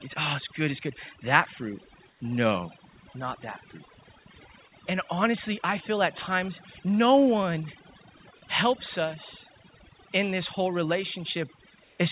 it's, oh, it's good, it's good. That fruit, no, not that fruit. And honestly, I feel at times no one helps us in this whole relationship,